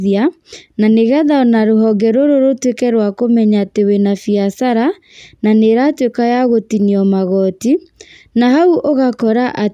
na nĩgetha ona rũhonge rũrũ rũtuĩke rwa kũmenya atĩ wĩna biacara, na nĩ ĩratuĩka ya gũtinio magooti. Na hau ũgakora